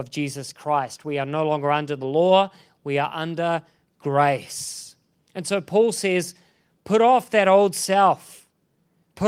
of Jesus Christ. We are no longer under the law, we are under grace. And so Paul says, put off that old self, put